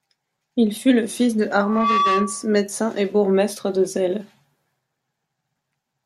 Il fut le fils de Armand Rubbens, médecin et bourgmestre de Zele.